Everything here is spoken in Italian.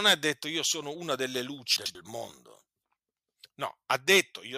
ha detto io sono una delle luci del mondo. No, ha detto io